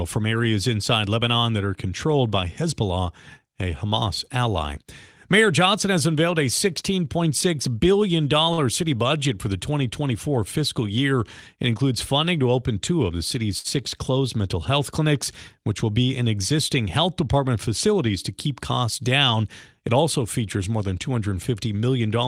from areas inside Lebanon that are controlled by Hezbollah, a Hamas ally. Mayor Johnson has unveiled a $16.6 billion city budget for the 2024 fiscal year. It includes funding to open two of the city's six closed mental health clinics, which will be in existing health department facilities to keep costs down. It also features more than $250 million